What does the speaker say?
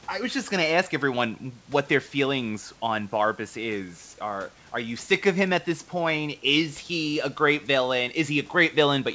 I was just going to ask everyone what their feelings on Barbas is. Are are you sick of him at this point? Is he a great villain? Is he a great villain but